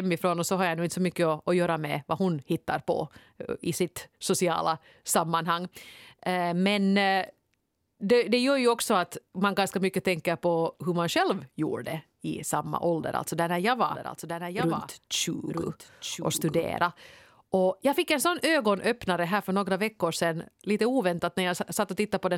hemifrån och så har jag nog inte så mycket att, att göra med vad hon hittar på eh, i sitt sociala sammanhang. Men det, det, gör ju också att man ganska mycket tänker på hur man själv gjorde i samma ålder. Alltså där när jag var runt 20 och studera. Och jag fick en sån ögonöppnare här för några veckor sedan, lite oväntat när jag satt och tittade på den